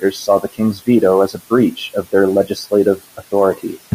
saw the king's veto as a breach of their legislative authority.